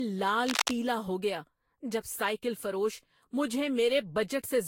لال پیلا ہو گیا جب سائیکل فروش مجھے میرے بجٹ سے